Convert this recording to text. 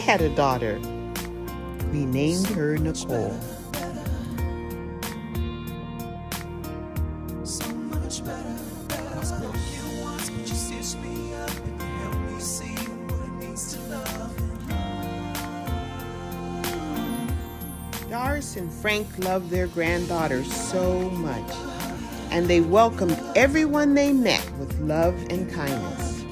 had a daughter. We named her Nicole. much better, better. I spoke you once, but you stitched me up And you helped me see what it means to love Doris and Frank loved their granddaughter so much, and they welcomed everyone they met with love and kindness.